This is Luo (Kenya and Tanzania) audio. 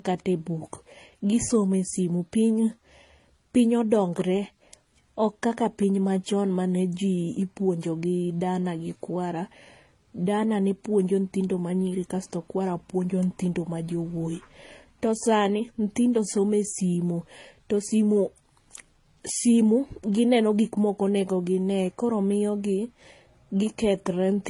kata e buk gi somo e simo piny piny odongre ok kaka piny ma chon ma n ji ipuonjo gi dana gi kwara, dana puonjo nyithindo manyiri kasto kwara puonjo nyithindo ma jowuoyi. To sani nyithindo somo e simo to simo simu gi en gik ma ok onego gi nee koro miyo gi gi kethre